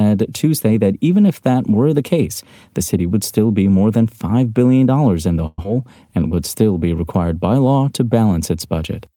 said Tuesday that even if that were the case, the city would still be more than $5 billion in the hole and would still be required by law to balance its budget.